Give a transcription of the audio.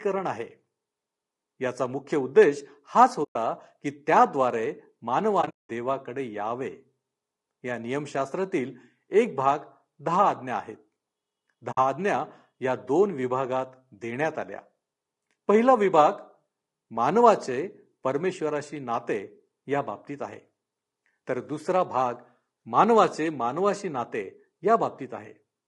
आहे याचा मुख्य उद्देश हाच होता की त्याद्वारे मानवाने देवाकडे यावे या नियमशास्त्रातील एक भाग दहा आज्ञा आहेत दहा आज्ञा या दोन विभागात देण्यात आल्या पहिला विभाग मानवाचे परमेश्वराशी नाते या बाबतीत आहे तर दुसरा भाग मानवाचे मानवाशी नाते या बाबतीत आहे